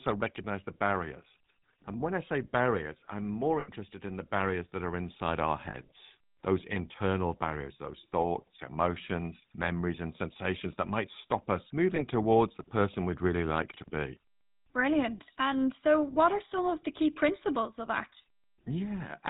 also recognize the barriers and when I say barriers, I'm more interested in the barriers that are inside our heads. Those internal barriers, those thoughts, emotions, memories, and sensations that might stop us moving towards the person we'd really like to be. Brilliant. And so, what are some of the key principles of ACT? Yeah,